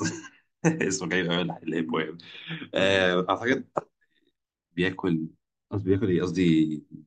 اسمه جاي من أول اللي هيبقى يعني آه، أعتقد بياكل قصدي بياكل إيه قصدي